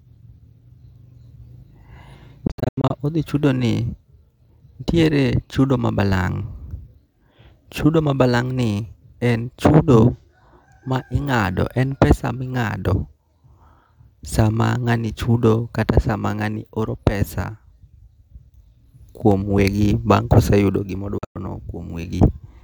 ,sama odhi chudo ni, nitiere chudo ma balang' ,chudo ma balang' ni en chudo ma ingado, en pesa mingado sama ngani chuo kata sama ngani oro pesa kuom wegi bang' koseyudo gima odwaro no kuom wegi.